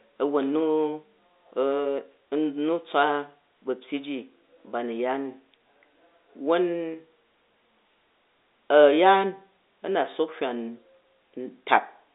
A wwon nu tswa bapyyi ji ba nu ya ni won ayaan a nu sook hywon tat